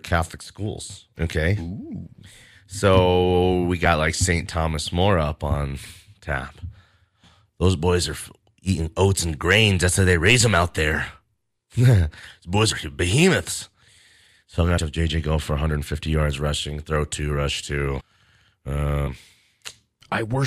Catholic schools. Okay, Ooh. so we got like St. Thomas More up on tap. Those boys are eating oats and grains. That's how they raise them out there. Boys are behemoths. So I'm gonna have to have JJ go for 150 yards rushing, throw two, rush two. Um, I worship